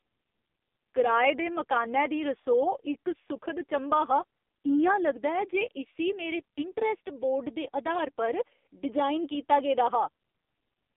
कराए दे मकानै दी रसोऽ इक सुखद चंभा हा इ'यां लगदा ऐ जे इस्सी मेरे पिंटरैस्ट बोर्ड दे अधार पर डिजाइन कीता गेदा हा! "